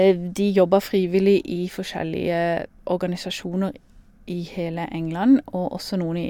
De jobba frivillig i forskjellige organisasjoner i hele England, og også noen i